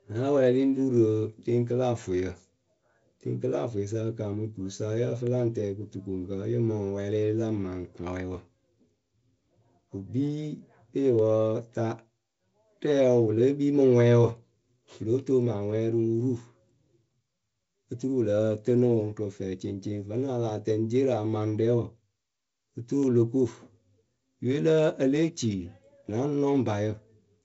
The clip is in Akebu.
Náa wɛɛlɩ ŋ́ ru rɨ teŋkɨlaafʊyǝ, teŋkɨlaafʊyǝ sa ŋ kamɨ tuusa yǝ́ǝ fɨ la ŋ tɛɛ rɨ kɨtukoŋkɨ yɨ ŋ mɨ wɛɛlɨ la maŋ awɛ wǝ wǝ kpii kpeewǝǝ ta Rɛɛwǝ wɨ lée kpii mɨ ŋʊɛwǝ, pɨ lóo toomu aŋʊɛyǝ rɨ wuru oturu pɨ lǝ tɨnɨ wɨ rɨ fɛɛceŋceŋ vǝ́nɨŋ a lah tɛŋ dierǝ a maŋ rɛ wǝ, oturu o lo ko, yɨwe lǝ́ǝ, e lée ci na nɔŋbayǝ